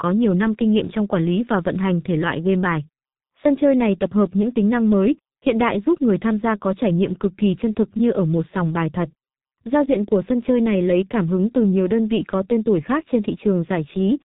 có nhiều năm kinh nghiệm trong quản lý và vận hành thể loại game bài. Sân chơi này tập hợp những tính năng mới, hiện đại giúp người tham gia có trải nghiệm cực kỳ chân thực như ở một sòng bài thật. Giao diện của sân chơi này lấy cảm hứng từ nhiều đơn vị có tên tuổi khác trên thị trường giải trí,